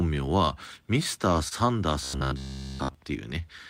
名はミスター・サンダースなんじゃないかっていうね、